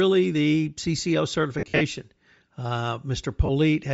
really the CCO certification. Uh, Mr. Polite has